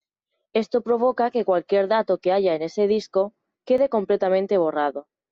Esto provoca que cualquier dato que haya en ese disco quede completamente borrado.